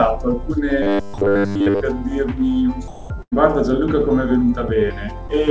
alcune fotografie per dirmi guarda Gianluca come è venuta bene e